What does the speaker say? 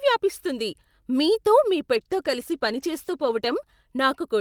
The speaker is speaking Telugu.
వ్యాపిస్తుంది! మీతో, మీ పెట్తో కలిసి పనిచేస్తూ పోవటం నాకు